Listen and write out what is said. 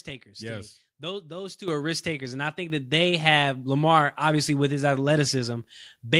takers. Yes. Those those two are risk takers, and I think that they have Lamar obviously with his athleticism,